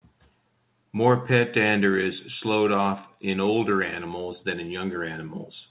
More pet dander is sloughed off in older animals than in younger animals.